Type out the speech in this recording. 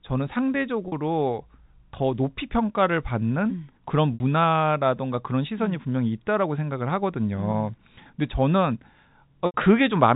저는 상대적으로 더 높이 평가를 받는 음. 그런 문화라던가 그런 시선이 음. 분명히 있다라고 생각을 하거든요. 음. 근데 저는 어, 그게 좀 마음에